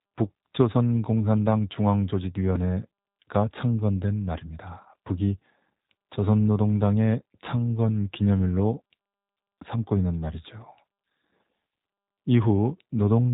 북조선 공산당 중앙조직위원회가 창건된 날입니다. 북이 조선노동당의 창건 기념일로 삼고 있는 날이죠. 이후